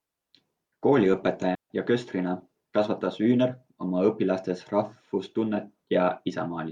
Kooliõpetaja ja köstrina kasvatas Wühner oma õpilastes rahvustunnet ja isamaalisust.